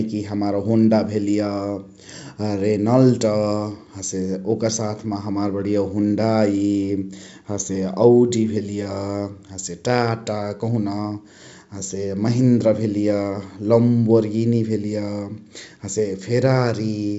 कि हमार होन्डा भेलिय, रेनल्ट । हसे ओकर साथ म बणिय होन्डाइ । हसे औडी भेलिय, हसे टाटा कहोन । हसे महिन्द्रा भेलिय, लम्बोर्गिनी भेलिय, हसे फेरारी